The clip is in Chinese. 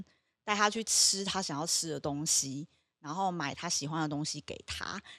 带他去吃他想要吃的东西，然后买他喜欢的东西给他。